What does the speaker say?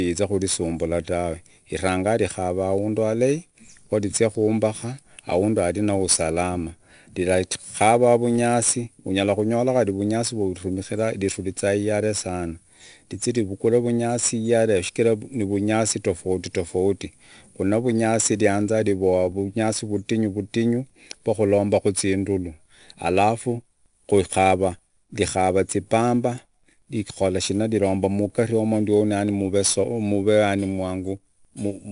yize kurisumbura dave ritanga kukala avundu avee arahe nuvu salama, ukusumbaka rikara uvunyazi unyarakonyora uvunyasi vyaritumikira vitiza ihare sana rizee riziteze ihare ehigare nuvunyasi tofautitoyauti nuvunyasi viromba vudinyuvudinyo vyarirombera kundolu alafu richeka izipamba riromba mgate